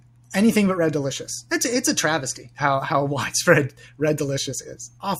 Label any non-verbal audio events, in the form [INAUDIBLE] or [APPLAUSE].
anything but red delicious. It's a, it's a travesty how, how [LAUGHS] widespread red delicious is. Awful,